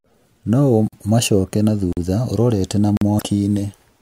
na ũmacooke na thuutha ũrorete na mwaki-inĩ.